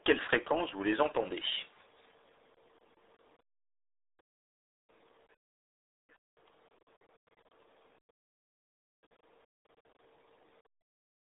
quelle fréquence vous les entendez